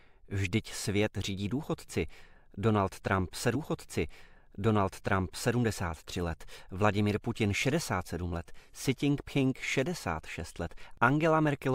Vždyť svět řídí důchodci. Donald Trump 73 let, Vladimir Putin 67 let, Sitting Pink 66 let, Angela Merkelová